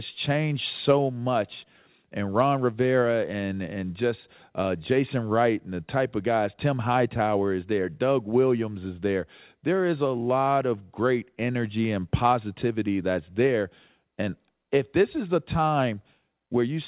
changed so much. And Ron Rivera and and just uh, Jason Wright and the type of guys, Tim Hightower is there, Doug Williams is there. There is a lot of great energy and positivity that's there. And if this is the time where you